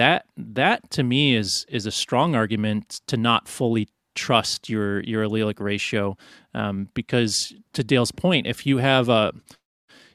that that to me is is a strong argument to not fully trust your your allelic ratio um, because to Dale's point, if you have a